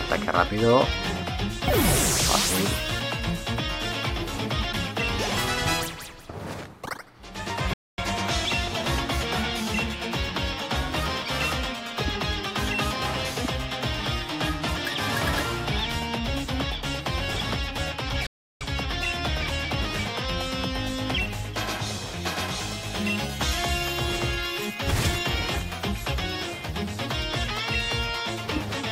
Ataque rápido. Fácil.